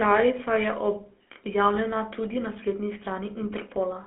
tiralica je objavljena tudi na spletni strani Interpola.